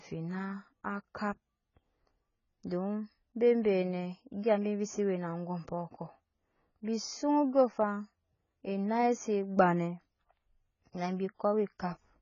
kap don bebe nɛ egya bi se wena angompɔ kɔ bi zun ondyɔɔŋafan enai se gbane bi ko awa